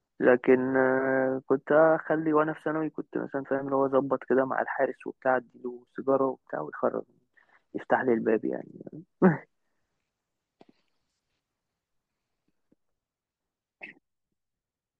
لكن آه، كنت اخلي وانا في ثانوي كنت مثلا فاهم اللي هو اظبط كده مع الحارس وبتاع اديله سيجاره وبتاع ويخرج يفتح لي الباب يعني